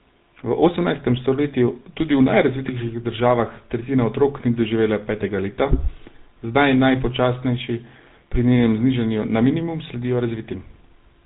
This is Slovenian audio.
V osemnajstem stoletju tudi v najrazvitejših državah tretjina otrok ni doživela petega leta, zdaj najpočasnejši pri njenem znižanju na minimum sledijo razvitim.